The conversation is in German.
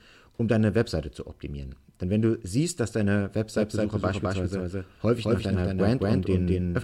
um deine Webseite zu optimieren. Denn wenn du siehst, dass deine Website-Besucher beispielsweise häufig nach deiner Brand und den